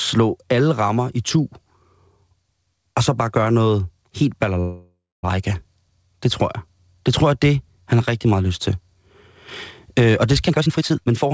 slå alle rammer i tu, og så bare gøre noget helt balalaika. Det tror jeg. Det tror jeg, det han har rigtig meget lyst til. Øh, og det skal han gøre i sin fritid, men får